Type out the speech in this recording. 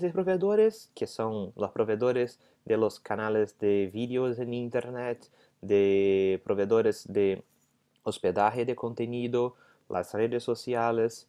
proveedores, que son los proveedores de los canales de vídeos en Internet, de proveedores de hospedaje de contenido, las redes sociales,